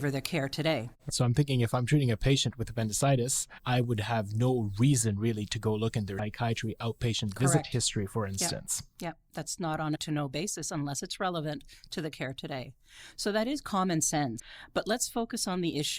the care today. So I'm thinking if I'm treating a patient with appendicitis, I would have no reason really to go look in their psychiatry outpatient Correct. visit history, for instance. Yeah. yeah. That's not on to know basis unless it's relevant to the care today. So that is common sense. But let's focus on the issue